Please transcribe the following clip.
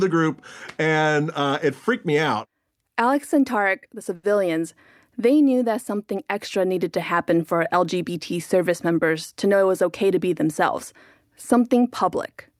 the group, and uh, it freaked me out. Alex and Tarek, the civilians, they knew that something extra needed to happen for LGBT service members to know it was okay to be themselves. Something public,